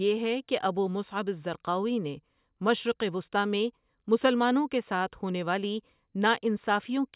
یہ ہے کہ ابو مصعب الزرقاوی نے مشرق وسطیٰ میں مسلمانوں کے ساتھ ہونے والی ناانصافیوں